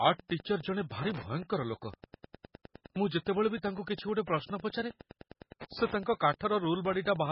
Art teacher ଜଣେ ଭାରି ଭୟଙ୍କର ଲୋକ । ମୁଁ ଯେତେବେଳେ ବି ତାଙ୍କୁ କିଛି ଗୋଟେ ପ୍ରଶ୍ନ ପଚାରେ, ସେ ତାଙ୍କ କାଠର ରୁଲ୍‌ବାଡ଼ିଟା